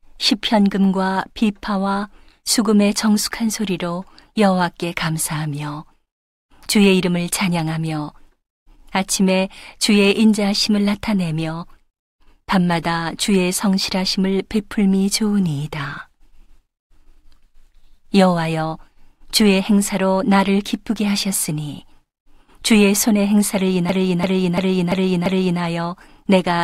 시편금과 비파와 수금의 정숙한 소리로 여호와께 감사하며 주의 이름을 찬양하며 아침에 주의 인자하심을 나타내며 밤마다 주의 성실하심을 베풀미 좋으니이다. 여호와여 주의 행사로 나를 기쁘게 하셨으니 주의 손의 행사를 인하여 내가